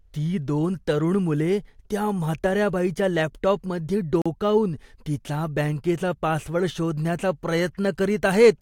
ती दोन तरुण मुले त्या म्हाताऱ्या बाईच्या लॅपटॉपमध्ये डोकावून तिचा बँकेचा पासवर्ड शोधायचा प्रयत्न करत आहेत.